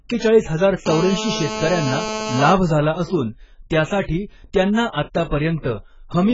एक्केचाळीस हजार चौऱ्याऐंशी शेतकऱ्यांना लाभ झाला असून त्यासाठी त्यांना आत्तापर्य़ंत